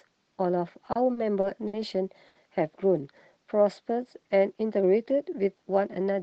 all of our member nations have grown prospered and integrated with one another